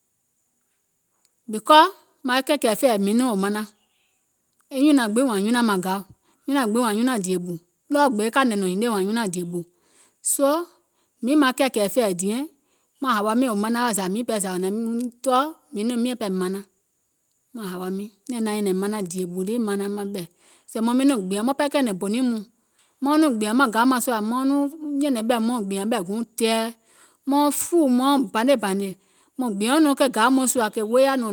because maŋ kɛ̀kɛ̀ fɛ̀ɛ̀ miŋ nɔŋ wò manaŋ, nyùnȧŋ gbiŋ wȧȧŋ nyunȧŋ maŋ gaù, nyùnȧŋ gbiŋ wȧȧŋ nyunȧŋ dìè ɓù, ɗɔɔ gbee kàìŋ nɛ nɔ̀ŋ hinie wȧȧŋ nyunȧŋ dìè ɓù, soo miŋ maŋ kɛ̀kɛ̀ fɛ̀ɛ̀ diɛŋ, maŋ hȧwa miiŋ zȧ wò manaŋ wa, zȧ miȧŋ pɛɛ zȧ wò naim miŋ tɔɔ̀, miàŋ pɛɛ miŋ nɔŋ mìŋ manaŋ, maŋ hȧwa miiŋ, nɛ̀ɛŋ naŋ nyɛ̀nɛ̀ŋ manaŋ dìè ɓù lii manaŋ maŋ ɓɛ̀, sèè maŋ miŋ nɔŋ gbìȧŋ, maŋ pɛɛ kɛ̀ɛ̀nɛ̀ŋ bonìŋ mɔɔ̀ŋ mauŋ nɔŋ gbiàŋ maŋ gaù maŋ sùȧ mauŋ nɔŋ nyɛ̀nɛ̀ŋ ɓɛ̀ mauŋ gbìȧŋ ɓɛ̀ guùŋ tɛ̀ɛ̀, mauŋ fuùù maʋŋ bane bȧnè, mùŋ gbìɛ̀uŋ nɔŋ ke gaù mɔɛ̀ŋ sùȧ kè wooyȧ nɔŋ